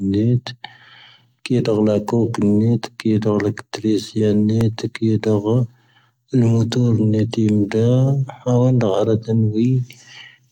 ⵏⵡⴰ ⵢⵎⵡⵙⵎⵢ ⴹⴷⵡⵔⵢ ⴼⵡⵍⴰⵔⵜ ⴰⵜⵣⵏⵀⴰ ⵍⵜⵏⴷⵖⴰ ⴱⵟⵍⴰⵏⵜⵀⴰ ⵍⵜⴷⵡⵢⵏ